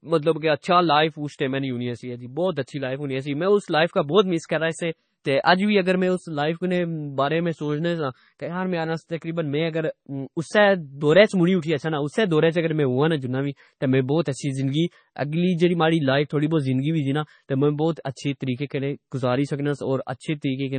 بوت اچھا لائف اس ٹئمہ نی ہنی سی بوت اچھی لائف ہونی میں اس لائف کہ بوت مس کرنا سے تہ اج وی اگر اس لائف نے بارے سوچنا نا میں آکھنا کہ میں اگر اسہ دورہچ مڑی اٹھی اچھا نا اسہ دورہچ میں ہووا نا مین بواچھی ذندگی اگلی جیڑی تھوڑی بوت لائف ذندگی وچ ای نا تہ میں بوت اچھے طریقے گزاری سکنا .اچھے طریقے کنے